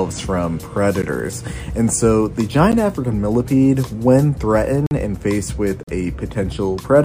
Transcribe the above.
from predators? And so the giant African millipede, when threatened and faced with a potential